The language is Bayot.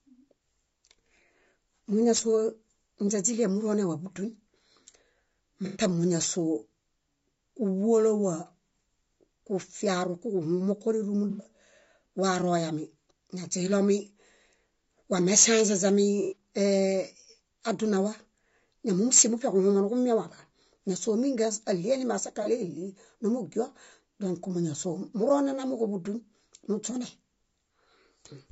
móñasoo ínźe źiɭie muronewa búduñ mata móñasoo kúḃolawa kufiaru kuġuhumo kórerumunda waroyami. Źiɭomi wameŝãĵeźami ee- adunawa ñámusi muṗe kuhumonuġumiẽwaḃa. ñásoo minge áɭi elime ásakaleeɭi numugiyo. Dõk móñasoo muronenamooġo búdun, muźone.